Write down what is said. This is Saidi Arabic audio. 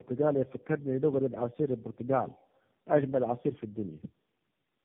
البرتجالي ديه يفكرني بعصير البرتجال، أجمل عصير في الدنيا